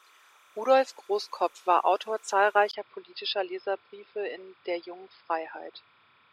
Rudolf Großkopf war Autor zahlreicher politischer Leserbriefe in der „Jungen Freiheit“.